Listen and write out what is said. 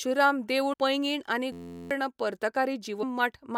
पर्शुराम देवूळ पैंगीण आनी गोकर्ण पर्तकारी जिवोत्तम मठ